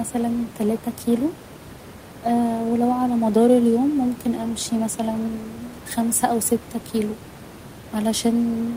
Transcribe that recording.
مثلا تلاتة كيلو و لو على مدار اليوم ممكن امشي مثلا خمسة او ستة كيلو علشان